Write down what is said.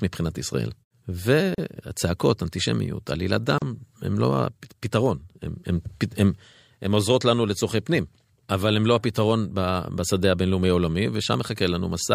מבחינת ישראל. והצעקות, אנטישמיות, עלילת דם, הם לא הפתרון. הם, הם, הם, הם, הם עוזרות לנו לצורכי פנים, אבל הם לא הפתרון בשדה הבינלאומי העולמי, ושם מחכה לנו מסע